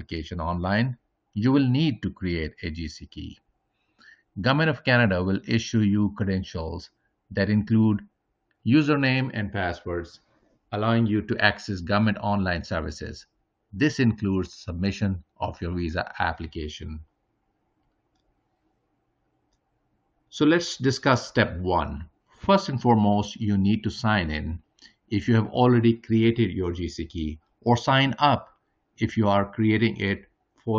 application online, you will need to create a GC key. Government of Canada will issue you credentials that include username and passwords, allowing you to access government online services. This includes submission of your visa application. So let's discuss step one. First and foremost, you need to sign in if you have already created your GC key or sign up if you are creating it for